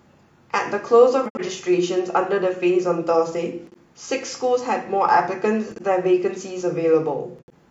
at the close of registrations under the phase on Tuesday six schools had more applicants than vacancies available